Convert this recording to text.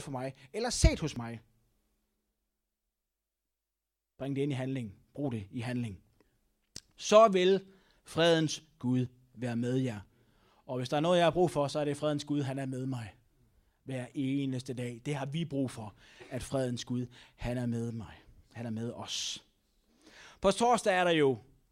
fra mig, eller set hos mig. Bring det ind i handling. Brug det i handling. Så vil Fredens Gud være med jer. Og hvis der er noget, jeg har brug for, så er det fredens Gud, han er med mig hver eneste dag. Det har vi brug for, at fredens Gud, han er med mig. Han er med os. På torsdag er der jo